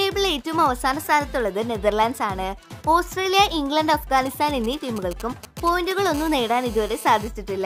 ടേബിളിൽ ഏറ്റവും അവസാന സ്ഥാനത്തുള്ളത് നെതർലാൻഡ്സ് ആണ് ഓസ്ട്രേലിയ ഇംഗ്ലണ്ട് അഫ്ഗാനിസ്ഥാൻ എന്നീ ടീമുകൾക്കും പോയിന്റുകളൊന്നും നേടാൻ ഇതുവരെ സാധിച്ചിട്ടില്ല